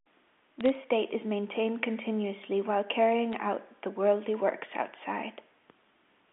This state is maintained continuously while carrying out the worldly works outside.